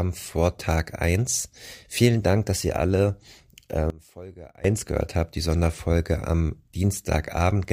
vor Tag 1. Vielen Dank, dass ihr alle ähm, Folge 1 gehört habt, die Sonderfolge am Dienstagabend.